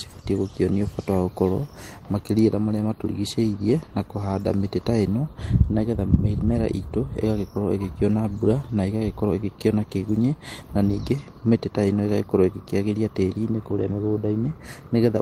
cibatiĩ gũkĩonio bata wa gũkorwo makĩriĩra marĩa matũrigicĩirie na kũhanda mĩtĩ ta ĩno, nĩgetha mĩmera itũ igakorwo ĩgĩkĩona mbura na ĩgagĩkorwo ĩgĩkĩona kĩgunyĩ na ningĩ mĩtĩ ta ĩno ĩgagĩkorwo ĩgĩkĩagĩria tĩri-inĩ kũrĩa mĩgũnda-inĩ, nĩgetha